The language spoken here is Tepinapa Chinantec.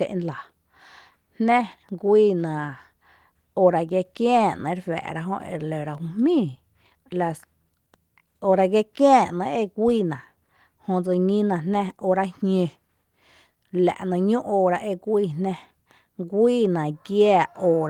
xé’n lⱥ, Jnⱥ guíi na óora giá kiää ‘nɇ’ re juⱥ’ rá jö re lǿ ra jú jmíi las óora giá kiää ‘né’ e guíi na, jö dse ñína Jnⱥ óora jñǿǿ la’ ´né’ ñú’n óora e guíi Jnⱥ guíina giⱥⱥ óora